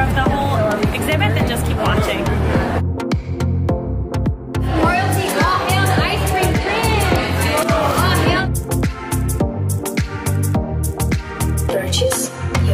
of the whole exhibit, then just keep watching.